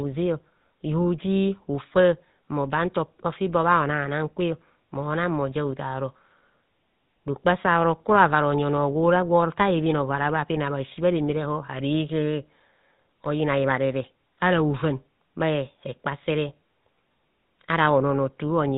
Ozeo ihuji ofa mmoba ntofi bo bhaonanan kwe mona mojaotaoro rokpasa roku ronyi onor gwora gwo tie ebhen avara bha pina bhasi bharemerehor harehar oyinar hibharere ara hovan bha hekpasere ara onono tu onyi